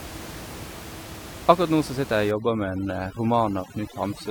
Akkurat nå så sitter jeg og jobber med en roman av Knut Hamsun